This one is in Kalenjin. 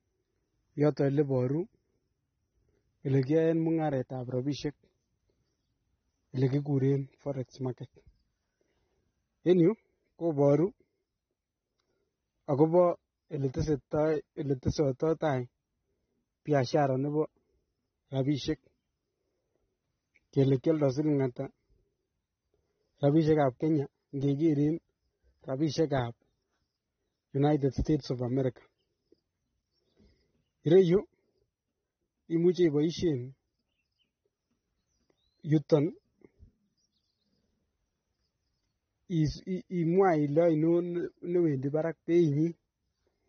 yoto eleboru elekiyoen mung'aretab rabishek elee kikuren forex market, en yuu koboru akobo eletesetai eletesototai biashara nebo rabishek kelee kioldo siling'ata rabishekab Kenya ng'e keren rabishekab United State of America, ireyuu imuche iboishen yuton imwaa ilee ainon newendi barak beinyin